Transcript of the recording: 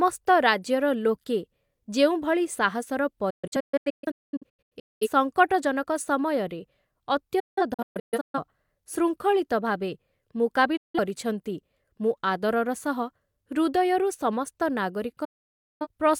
ସମସ୍ତ ରାଜ୍ୟର ଲୋକେ ଯେଉଁଭଳି ସାହସର ପରିଚୟ ଦେଇଛନ୍ତି, ଏହି ସଙ୍କଟଜନକ ସମୟରେ ଅତ୍ୟନ୍ତ ଧୈର୍ଯ୍ୟ ସହ, ଶୃଙ୍ଖଳିତ ଭାବେ ମୁକାବିଲା କରିଛନ୍ତି ମୁଁ ଆଦରର ସହ, ହୃଦୟରୁ ସମସ୍ତ ନାଗରିକଙ୍କ